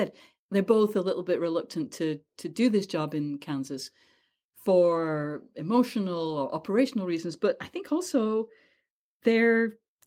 said, they're both a little bit reluctant to to do this job in Kansas for emotional or operational reasons, but I think also they're